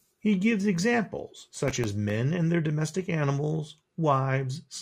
He gives examples such as men and their domestic animals, wives,